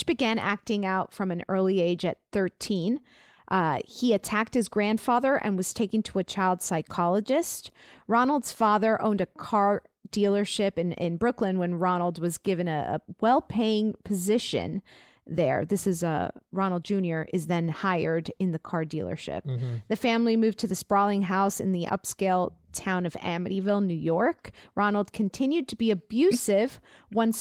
began acting out from an early age at 13. Uh, he attacked his grandfather and was taken to a child psychologist. Ronald's father owned a car dealership in, in Brooklyn when Ronald was given a, a well paying position there. This is uh, Ronald Jr. is then hired in the car dealership. Mm-hmm. The family moved to the sprawling house in the upscale town of Amityville, New York. Ronald continued to be abusive once